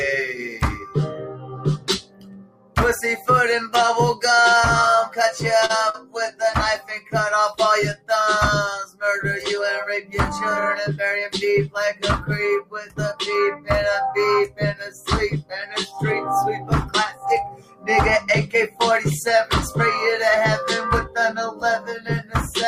food and bubble gum. Cut you up with a knife and cut off all your thumbs. Murder you and rape your children and bury them deep like a creep with a beep and a beep and a sleep and a street sweep A classic. Nigga AK 47, spray you to heaven